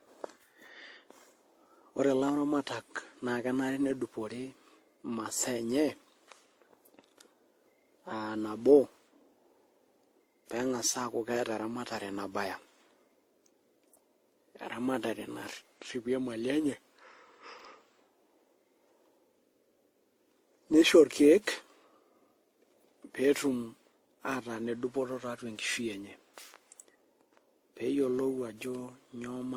Ore ilaramatak naa kenare nedupore masaa enye.aa nabo pee engas aaku keeta eramatare nabaya. eramatare naripie mali enye. nisno ilkeek pee etum ataa ine dupoto tiatua enkishui enye. peeyiolou ajo inyoo